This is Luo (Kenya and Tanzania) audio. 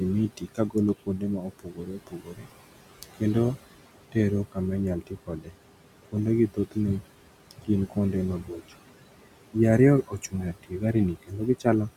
simiti kagolo kuonde maopogore opogore kendo tero kama inyaltikode. Kuondegi thothne gin kuonde mabocho. Jii ariyo ochung'e tie gari ni kendo gichalo